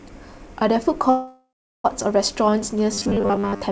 are there food courts or restaurants near Sree Ramar